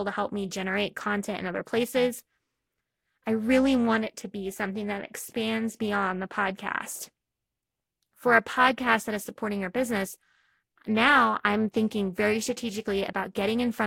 to help me generate content in other places. I really want it to be something that expands beyond the podcast. For a podcast that is supporting your business, now I'm thinking very strategically about getting in front